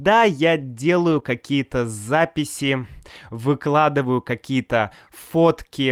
я делаю какие-то записи, выкладываю какие-то фотки